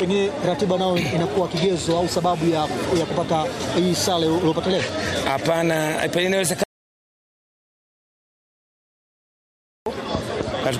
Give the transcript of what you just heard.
pengine ratiba nayo inakuwa kigezo au sababu ya, ya kupata hii hii sare uliopotelewa? Hapana, inawezekana, na tulikuwa